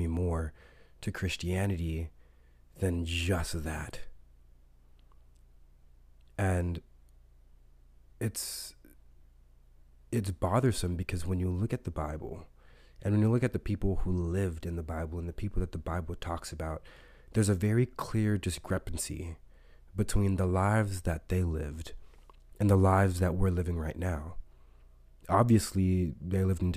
be more to Christianity than just that. And it's it's bothersome because when you look at the Bible and when you look at the people who lived in the Bible and the people that the Bible talks about, there's a very clear discrepancy between the lives that they lived and the lives that we're living right now. Obviously, they lived in